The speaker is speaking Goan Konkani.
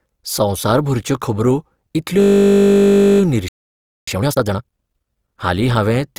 संवसारभरच्यो खबरो इतल्यो निरशेवण्यो आसतात जाणा, हालीं हांवें